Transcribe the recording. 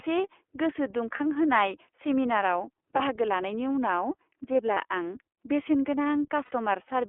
गोसोदुंखांहोनाय सेमिनारआव बाहागो लानायनि उनाव, जेब्ला आं बेसेनगोनां कासट'मार सारभिस